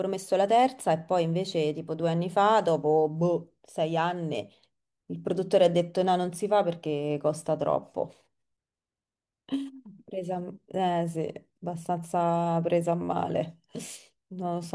promesso la terza e poi invece tipo due anni fa, dopo boh, sei anni, il produttore ha detto no, non si fa perché costa troppo. Presa, a- eh sì, abbastanza presa a male. Non lo